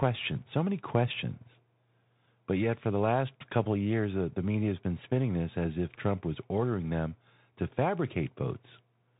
questions, so many questions but yet, for the last couple of years, the, the media has been spinning this as if Trump was ordering them to fabricate votes,